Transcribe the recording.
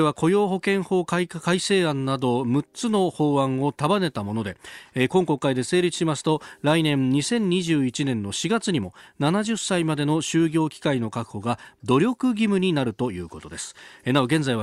は雇用保険法改正案など6つの法案を束ねたもので、えー、今国会で成立しますと来年2021年の4月にも70歳までの就業機会の確保が努力義務になるということです、えー、なお現在は